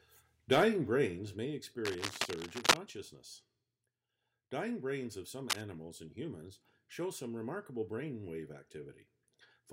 Dying brains may experience surge of consciousness. Dying brains of some animals and humans show some remarkable brainwave activity.